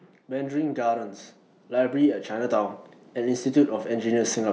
Mandarin Gardens Library At Chinatown and Institute of Engineers